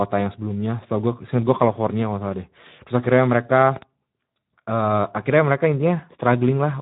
kota yang sebelumnya setahu gue singkat gue California kalau salah deh terus akhirnya mereka uh, akhirnya mereka intinya struggling lah